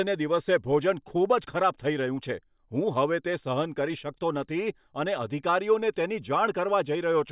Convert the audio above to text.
દિવસે ભોજન ખૂબ જ ખરાબ થઈ રહ્યું છે. હું હવે તે સહન કરી શકતો નથી અને અધિકારીઓને તેની જાણ કરવા જઈ રહ્યો